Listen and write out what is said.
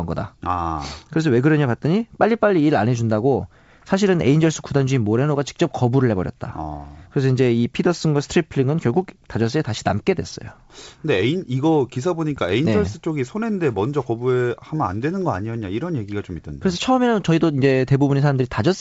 거다. 아. 그래서 왜 그러냐 봤더니 빨리빨리 일 안 해준다고 사실은 에인절스 구단주인 모레노가 직접 거부를 해버렸다. 아. 그래서 이제 이 피더슨과 스트리플링은 결국 다저스에 다시 남게 됐어요. 근데 에인, 이거 기사 보니까 에인절스 네. 쪽이 손해인데 먼저 거부하면 안 되는 거 아니었냐 이런 얘기가 좀 있던데. 그래서 처음에는 저희도 이제 대부분의 사람들이 다저스가